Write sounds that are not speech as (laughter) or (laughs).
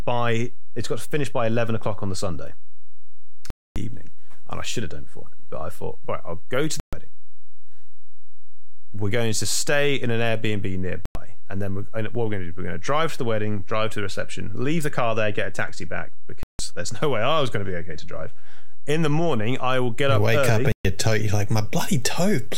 by it's got finished by 11 o'clock on the Sunday evening. And I should have done before, but I thought, right, I'll go to wedding. We're going to stay in an Airbnb nearby. And then we're, and what we're going to do, we're going to drive to the wedding, drive to the reception, leave the car there, get a taxi back because there's (laughs) no way I was going to be okay to drive. In the morning, I will get you up. Wake early. up your toe, you're like, my bloody toe